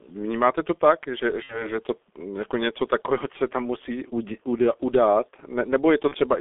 Vnímáte to tak, že, to jako něco takového se tam musí udát? Ne, nebo je to třeba